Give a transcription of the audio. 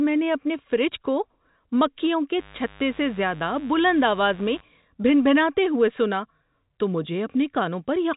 میں نے اپنے فریج کو مکھیوں کے چھتے سے زیادہ بلند آواز میں بھنبھناتے ہوئے سنا تو مجھے اپنے کانوں پر